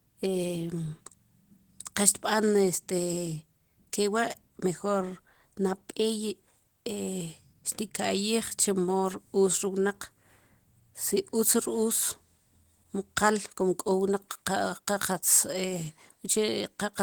qa xtb'an este ke wa' mejor nab'ey xtika'yij chemo r-uus ri wnaq si utz r-uus mu qal como k'o wnaq qa qatz uche' qa